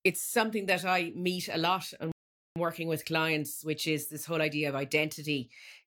It's something that I meet a lot and working with clients, which is this whole idea of identity.